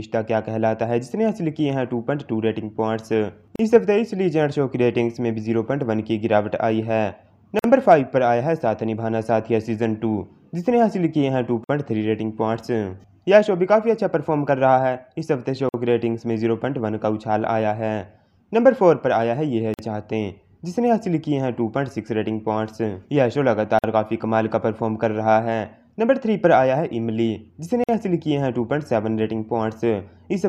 रिश्ता क्या कहलाता है जिसने हासिल किए हैं two point two rating points इस हफ्ते इसलिए जेंट शो की रेटिंग्स में भी जीरो पॉइंट वन की गिरावट आई है नंबर फाइव पर आया है साथ निभाना साथिया सीजन टू जिसने हासिल किए हैं two point three rating points यह शो भी काफ़ी अच्छा परफॉर्म कर रहा है इस हफ्ते शो की रेटिंग्स में जीरो पॉइंट वन का उछाल आया है नंबर फोर पर आया है ये है चाहते हैं जिसने हासिल किए हैं two point six rating points यह शो लगातार काफ़ी कमाल का परफॉर्म कर रहा है नंबर थ्री पर आया है इमली जिसने हासिल किए हैं two point seven rating points इस